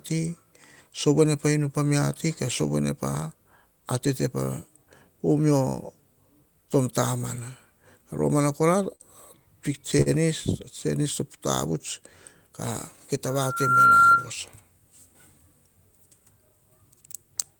ti. Sovo pa inu pa mia ti sovo pa ar tete po tam tamama romana kora bik tsenis to tavuts ka kita vatoi mena voso.